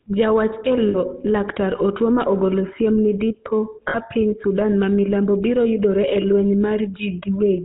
jawach elo laktar otuoma ogolo siem ni dipo piny Sudan ma milambo biro yudore e lweny mar ji gi wegi